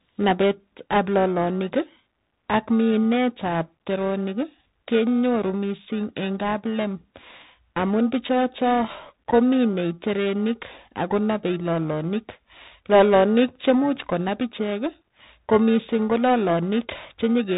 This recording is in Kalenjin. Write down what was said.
Napetab lolonik ak minetab teronik kenyoru mising eng kaplem amu pichoto kominei terenik akonobei lolonik lolonik chemuch konap ichek ko mising ko lolonik